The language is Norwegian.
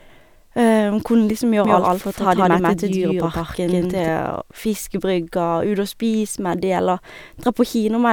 En kunne lissom gjøre alt fra å ta de med til Dyreparken, til å fiskebrygga, ut og spise med de, eller dra på kino